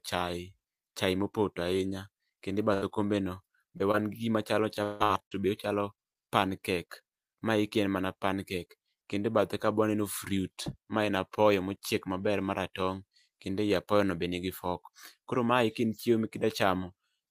chae mopoto ahinya kendo e bath okombeno ni gi gima chalo chapat to be ochalo pan kek ma eki en mana pan kendo e bathe kae be aneno fruit en apoyo mochiek maber ma ratong' kendo ei apoyo no be nigi fork koro maeki en chiemo ma kidwa chamo